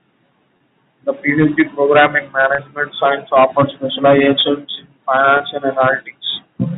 The PhD program in Management Science offers specializations in Finance and Analytics.